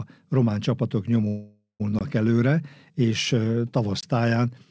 román csapatok nyomulnak előre, és tavasztáján